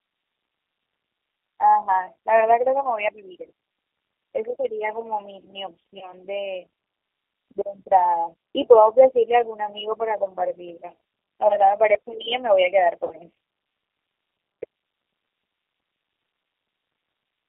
Ajá, la verdad creo que me voy a vivir. Eso Eso sería como mi, mi opción de, de entrada. Y puedo decirle a algún amigo para compartirla. La verdad me parece bien, me voy a quedar con eso.